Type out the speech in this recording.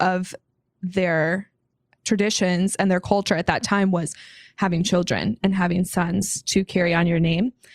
of their traditions and their culture at that time was having children and having sons to carry on your name.